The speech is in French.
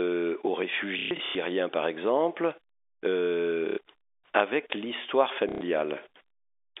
aux réfugiés syriens, par exemple, euh, avec l'histoire familiale